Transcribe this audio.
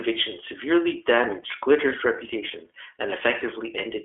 conviction severely damaged Glitter's reputation and effectively ended